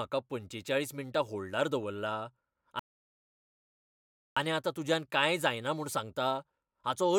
म्हाका पंचेचाळीस मिण्टां होल्डार दवल्ला, आनी आतां तुज्यान कांय जायना म्हूण सांगता, हाचो